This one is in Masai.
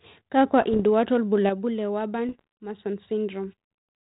Kakwa induat wobulabul le Wyburn Masons syndrome?